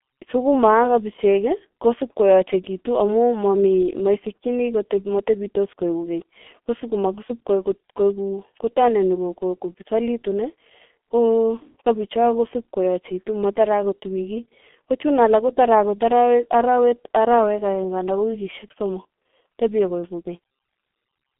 sukuma ak kapichek kosupkoyachekitu amu mamii maisikchini kotepi matepisot koeku keny, ko sukuma kosipko ko- ko koeuku kotanani ko- ko- ko kopisalitu ko kopicho kosipkoyakitu matare akot wikit, ko chuun alak kotare akot arawek arawek arawe akeng'e anan ko wikishek somok, tepye koeku keny.